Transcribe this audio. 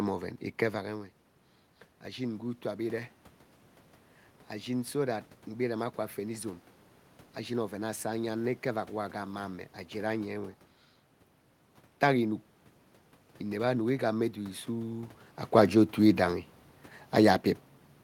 oven ke ikevak nwe ashin ugee utuu ebe iri ashin so that ngbe iremi akwa fene izom ashin oven uwe asa nye ike vak we agha mmeamme ageranyewe utak inuk inep anyei ghanme dudu isuuu akwaa gee otu yidaihi eyabib